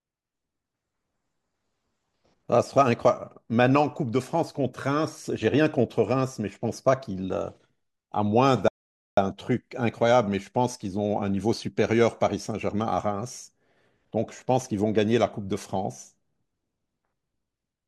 Ça serait incroyable. Maintenant, Coupe de France contre Reims. J'ai rien contre Reims, mais je pense pas qu'ils euh, à moins d'un truc incroyable, mais je pense qu'ils ont un niveau supérieur Paris Saint-Germain à Reims. Donc je pense qu'ils vont gagner la Coupe de France.